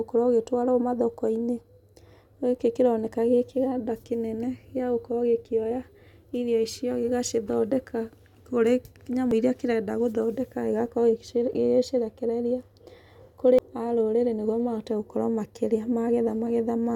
gũkorwo ũgĩtwarwo mathoko-inĩ. Gĩkĩ kĩroneka gĩ kĩganda kĩnene, gĩa gũkorwo gĩkĩoya irio icio, gĩgacithondeka kũrĩ nyamũ irĩa kĩrenda gũthondeka igakorwo igĩcirekereria kũrĩ a rũrĩrĩ nĩguo mahote gũkorwo makĩrĩa magetha magetha